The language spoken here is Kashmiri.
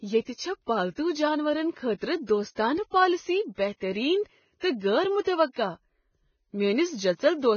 ییٚتہ چھےٚ پالتو جانورن خٲطرٕ دوستانہٕ پالیسی بہترین تہٕ غیر متوقع، میانِس جٔژل